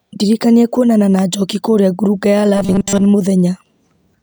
ndirikania kwonana na njoki kũrĩa ngurunga ya lavington mũthenya